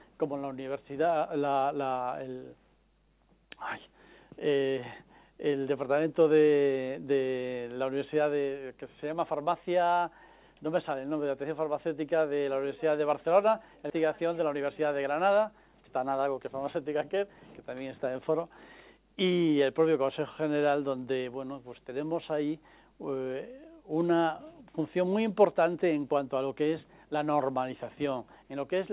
como la Universidad, la, eh, el departamento de, la Universidad de, que se llama Farmacia, no me sale el nombre, de Atención Farmacéutica de la Universidad de Barcelona el investigación de la Universidad de Granada, que está nada algo que farmacéutica que, también está en foro, y el propio Consejo General, donde bueno, pues tenemos ahí eh, una función muy importante en cuanto a lo que es la normalización, en lo que es